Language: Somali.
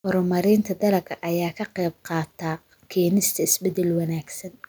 Horumarinta dalagga ayaa ka qaybqaata keenista isbeddel wanaagsan.